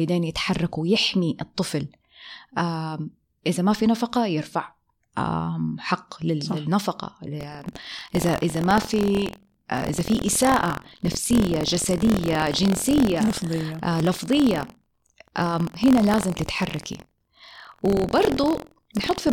يتحرك ويحمي الطفل إذا ما في نفقة يرفع حق للنفقة إذا إذا ما في آه، إذا في إساءة نفسية جسدية جنسية لفظية, آه، لفظية هنا لازم تتحركي وبرضو نحط في